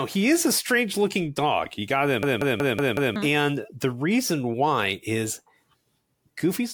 he is a strange looking dog, you got to Mm-hmm. And the reason why is Goofy's